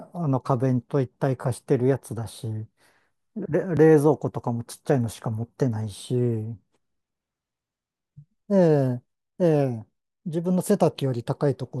あの壁と一体化してるやつだし、れ、冷蔵庫とかもちっちゃいのしか持ってないし、ええ、ええ、自分の背丈より高いとこ